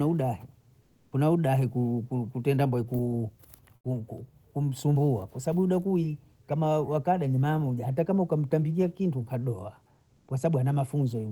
udaha kuna udahi ku kutenda mbei ku kumsumbua kwa sabu udakui kama wakada ni maamoja hata kama ukamtambikia kintu kadoa kwa sabu ana mafunzo